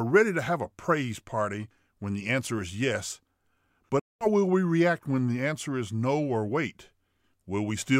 ready to have a praise party when the answer is yes, but will we react when the answer is no or wait? Will we still